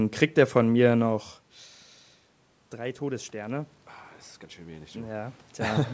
kriegt er von mir noch drei Todessterne. Ah, das ist ganz schön wenig. Ja, tja,